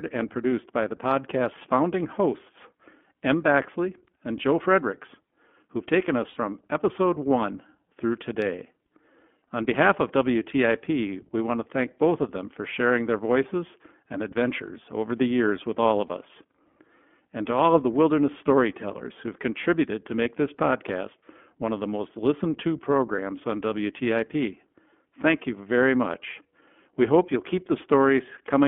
and produced by the podcast's founding hosts, M. Baxley and Joe Friedrichs, who've taken us from episode one through today. On behalf of WTIP, we want to thank both of them for sharing their voices and adventures over the years with all of us. And to all of the wilderness storytellers who've contributed to make this podcast one of the most listened to programs on WTIP. Thank you very much. We hope you'll keep the stories coming